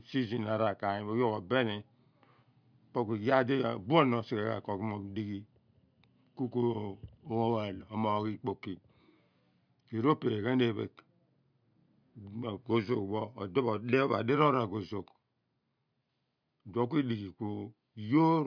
season a rakainy yoor ro beghi gha ni epe ki yiaar di a buan osighe kw ghi mom ohghi ku ko moogh ikpokiki young ro pee ghan ephegh mem a ghozoogh pho die pho adiroor agho zoogh. iduon ki dighi ku yoor